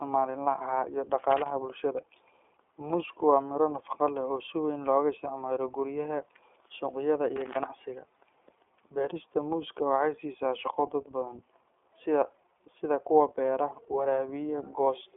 maalinlaha ah iyo dhaqaalaha bulshada. Muusku waa midho nafaqo leh oo si weyn looga isticmaalo guryaha, suuqyada, iyo ganacsiga. Beerista muuska waxay siisaa shaqo dad badan, sida kuwa beera, waraabiya, goosta,